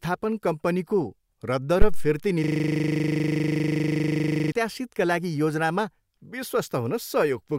व्यवस्थापन कम्पनीको रद्द र फिर्ती अप्रत्याशितका लागि योजनामा विश्वस्त हुन सहयोग